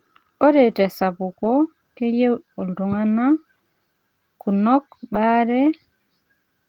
Ore tesapuko, keyieu iltung'ana kunok baare